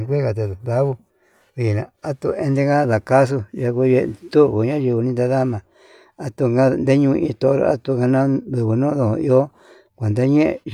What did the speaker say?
kendate nduu ndau ndina atuu, ndenega ndakaxuu ye'e tungu ayungui dadana atunga yenuu ndeitu atuu ndanan ndunuu no iho kuenta ñe'e